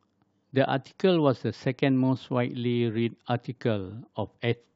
the article was the second most widely read article of F